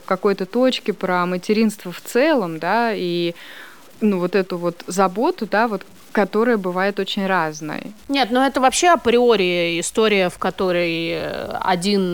к какой-то точке про материнство в целом, да, и ну, вот эту вот заботу, да, вот которая бывает очень разной. Нет, ну это вообще априори история, в которой э, один